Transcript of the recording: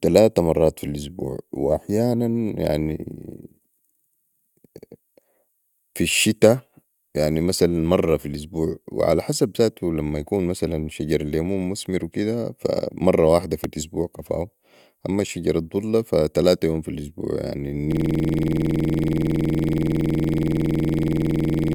تلات مرات في الأسبوع واحيانا يعني في الشتاء يعني مثلاً مره في الأسبوع وعلي حسب زاتو لما يكون مثلاً شجر ليمون مثمر وكده مره واحدة في الأسبوع كفاو اما شجر الضل ده تلات يوم في الأسبوع يعني النيمه